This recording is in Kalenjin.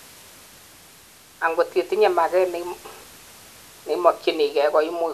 angot itinyei maget neimokyinigei koimuch